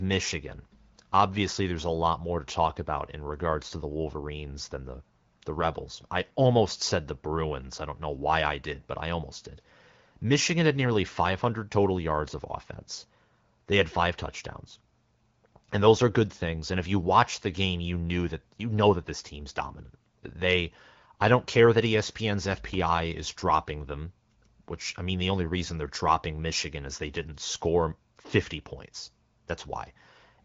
Michigan, obviously there's a lot more to talk about in regards to the Wolverines than the the Rebels. I almost said the Bruins. I don't know why I did, but I almost did. Michigan had nearly 500 total yards of offense. They had five touchdowns. And those are good things. And if you watched the game, you knew that you know that this team's dominant. They I don't care that ESPN's FPI is dropping them, which I mean the only reason they're dropping Michigan is they didn't score 50 points. That's why.